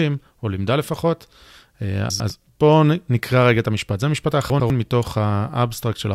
או לימדה לפחות, אז בואו נקרא רגע את המשפט. זה המשפט האחרון מתוך האבסטרקט של